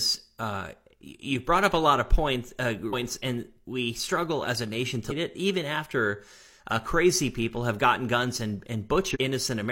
uh, you brought up a lot of points, uh, points, and we struggle as a nation to it, even after uh, crazy people have gotten guns and, and butchered innocent